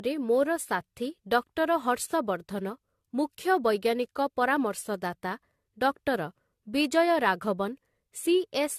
ମୋର ସାଥୀ ଡକ୍ଟର ହର୍ଷବର୍ଦ୍ଧନ, ମୁଖ୍ୟ ବୈଜ୍ଞାନିକ ପରାମର୍ଶଦାତା ଡକ୍ଟର ବିଜୟ ରାଘବନ,